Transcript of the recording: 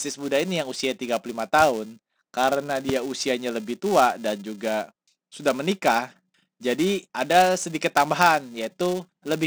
muda ini yang usia 35 tahun, karena dia usianya lebih tua dan juga sudah menikah, jadi ada sedikit tambahan, yaitu lebih